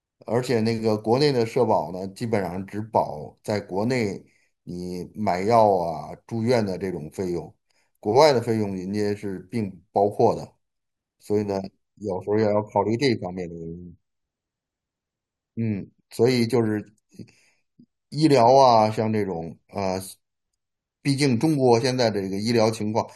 而且那个国内的社保呢，基本上只保在国内你买药啊、住院的这种费用，国外的费用人家是并不包括的，所以呢，有时候也要考虑这方面的原因。嗯，所以就是医疗啊，像这种呃，毕竟中国现在这个医疗情况，